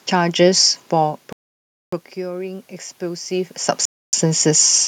charges for procuring explosive substances